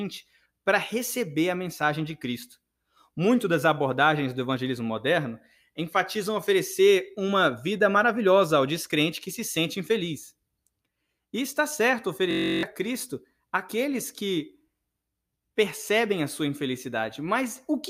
ouvinte para receber a mensagem de Cristo muito das abordagens do evangelismo moderno enfatizam oferecer uma vida maravilhosa ao descrente que se sente infeliz. E está certo oferecer a Cristo aqueles que percebem a sua infelicidade, mas o que